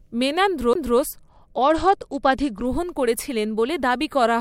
Menandros অর্হৎ উপাধি গ্রহণ করেছিলেন বলে দাবি করা